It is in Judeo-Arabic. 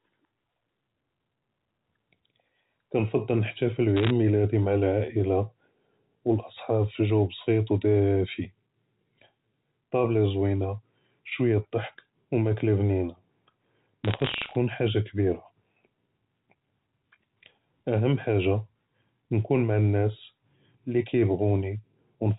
כַּאנְפַדַּל נַחְתָּאף לְעִיד מִילָדִי מַעַ אֶלְעַאִילָה וְאֶלְאְصְחַאב פִי ג'וּ בַּסִيط וְדַאְפִי, טַאבְלָה זְוִינָה שְווַיַّا דִּיַאל אֶלְדְּחַק וּמַאקְלַה בְּנִינָה מַחַאסּ שְׁתוּן חַאגָ'ה כְּבִּירָה, אֲהַם חַאגָ'ה נְכוּן מַעַ אֶלְנָּאס לִי כַּאיְבְּחוּנִי